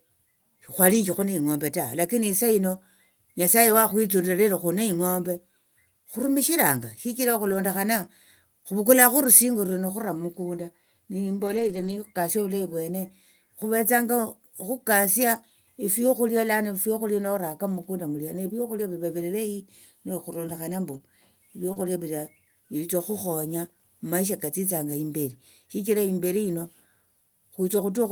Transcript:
shikhwalinji neing'ombe tawe lakini isahino nyasaye wakhwitsulira lero khuli neing'ombe khurumishiranga shichira okhulondokhana khuvukula runo khura mukunda neimboleya ilia nikasia ovulayi vwene khuvetsanga khukasia efiokhulia lano efiokhulia noraka mukunda mulia nevyokhulia viva evilayi nekhurondokhana mbu fiokhulia vitsa okhukhonya maisha katsitsanga imberi shichira imbiri hino khwitsa okhutukha